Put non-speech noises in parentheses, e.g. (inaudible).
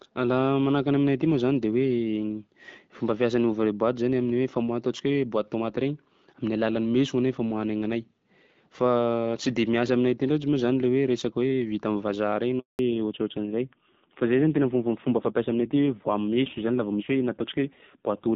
(noise) Laha manahaka ny aminay aty moa zany de hoe fomba fiasan'ny ouvert-boîte zany amin'ny hoe famoaha ataontsika hoe boaty tômaty regny, amin'ny alalan'ny meso gny anay famoahanay gn'anay. Fa tsy de miasa aminay aty loatsy moa zany le hoe resaky hoe vitan'ny vazaha regny na ohatrohatran'izay. Fa zay zany tena fo- fom- fomba fampiasa aminay aty hoe vohà meso zany laha vao misy hoe na ataontsika hoe boîte au